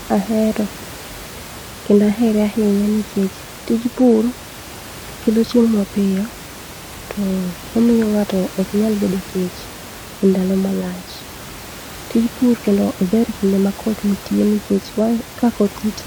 ahero kendo ahere ahinya nikech tij pur kelo chiemo mapiyo to omiyo ngato ok nyal bedo kech e ndalo malach tij pur kendo ober kinde ma koth nitie nikech ka koth